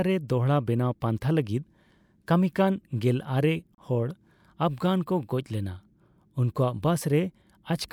ᱨᱮ ᱫᱚᱲᱦᱟ ᱵᱮᱱᱟᱣ ᱯᱟᱱᱛᱷᱟ ᱞᱟᱹᱜᱤᱫ ᱠᱟᱹᱢᱤ ᱠᱟᱱ ᱜᱮᱞᱟᱨᱮ ᱦᱟᱚᱲ ᱟᱯᱷᱜᱟᱱ ᱠᱚ ᱜᱚᱡ ᱞᱮᱱᱟ, ᱩᱱᱠᱩᱣᱟᱜ ᱵᱟᱥ ᱨᱮ ᱟᱪᱠᱟ